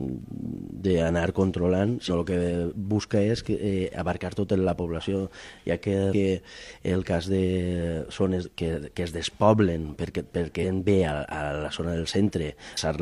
d'anar controlant, sinó el que busca és que, eh, abarcar tota la població. Hi ha que que el cas de zones que, que es despoblen perquè, perquè gent ve a, a la zona del centre passar